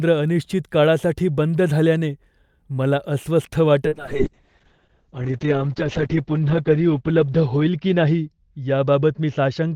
अनिश्चित काळासाठी बंद झाल्याने मला अस्वस्थ वाटत आहे आणि ते आमच्यासाठी पुन्हा कधी उपलब्ध होईल की नाही याबाबत मी साशंक